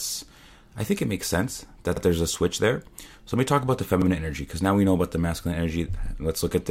that's, I think it makes sense that there's a switch there. So let me talk about the feminine energy because now we know about the masculine energy. Let's look at